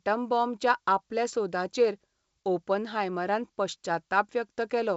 Atom बाँबच्या आपल्या सोदाचेर ओपनहायमरान पश्चाताप व्यक्त केलो.